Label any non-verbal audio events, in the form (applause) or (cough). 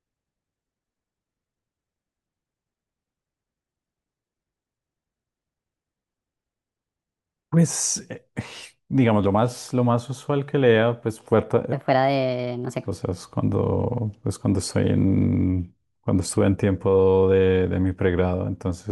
Pues, eh, (sighs) digamos, lo más, lo más usual que lea, pues fuerta- eh, fuera, de, no sé, cosas cuando, pues cuando estoy en, cuando estuve en tiempo de, de mi pregrado,